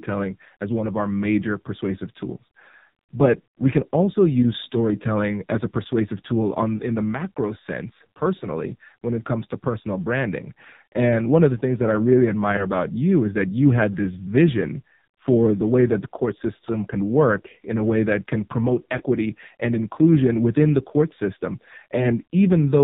as one of our major persuasive tools but we can also use storytelling as a persuasive tool on in the macro sense personally when it comes to personal branding and one of the things that i really admire about you is that you had this vision for the way that the court system can work in a way that can promote equity and inclusion within the court system. And even though